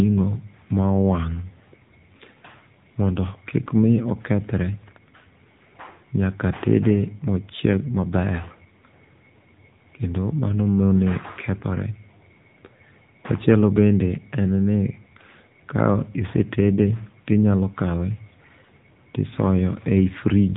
ring'o ma owang'. Mondo kikmi okethre, nyaka tede ma ochieg maber, kendo mano mone kethore. Machielo bende en ni, ka isetede tinyalo kawe tisoyo e i frij